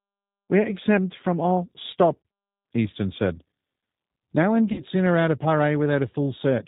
We're exempt from all. Stop, Easton said. No one gets in or out of Pare without a full search.